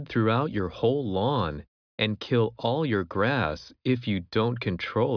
throughout your whole lawn and kill all your grass if you don't control